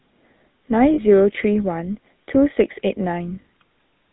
nine zero three one two six eight nine